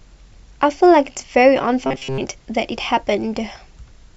I feel like it's very unfortunate that it happened